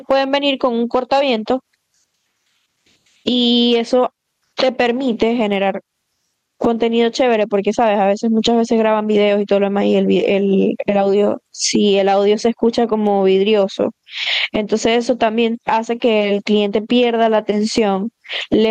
pueden venir con un cortaviento Y eso te permite generar contenido chévere porque, sabes, a veces, muchas veces graban videos y todo lo demás y el, vi- el, el audio, si el audio se escucha como vidrioso. Entonces eso también hace que el cliente pierda la atención, le